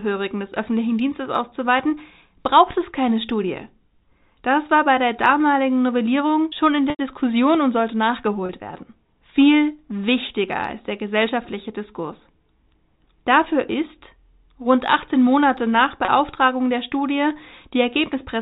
Angehörigen des öffentlichen Dienstes auszuweiten, braucht es keine Studie. Das war bei der damaligen Novellierung schon in der Diskussion und sollte nachgeholt werden. Viel wichtiger ist der gesellschaftliche Diskurs. Dafür ist rund 18 Monate nach Beauftragung der Studie die Ergebnispräsentation